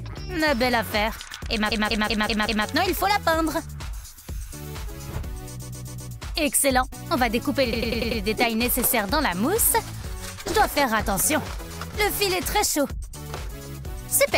Une belle affaire. Et maintenant, il faut la peindre. Excellent. On va découper les détails nécessaires dans la mousse. Je dois faire attention. Le fil est très chaud. Super,